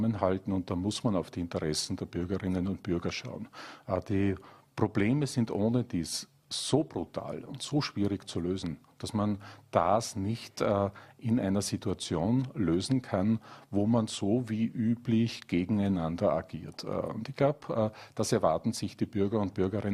zusammenhalten und da muss man auf die Interessen der Bürgerinnen und Bürger schauen. Äh, die Probleme sind ohne dies so brutal und so schwierig zu lösen, dass man das nicht äh, in einer Situation lösen kann, wo man so wie üblich gegeneinander agiert. Äh, und ich glaube, äh, das erwarten sich die Bürger und Bürgerinnen,